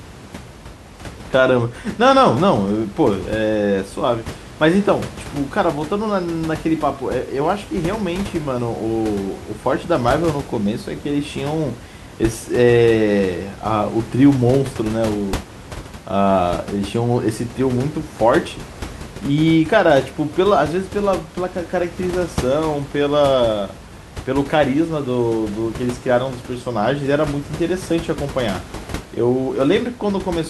Caramba. Não, não, não. eu- Pô, é suave. Mas então, tipo, cara, voltando na, naquele papo, é, eu acho que realmente, mano, o, o forte da Marvel no começo é que eles tinham esse, é, a- o trio monstro, né? O, a, eles tinham esse trio muito forte. E, cara, tipo, pela, às vezes pela, pela ca- caracterização, pela, pelo carisma do, do que eles criaram dos personagens, era muito interessante acompanhar. Eu, eu lembro que quando começou,